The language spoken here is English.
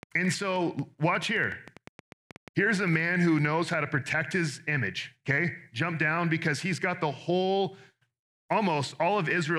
And so, watch here. Here's a man who knows how to protect his image, okay? Jump down because he's got the whole, almost all of Israel